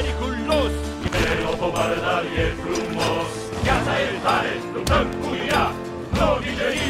fără dar e frumos Viața e tare, luptăm cu ea Nu o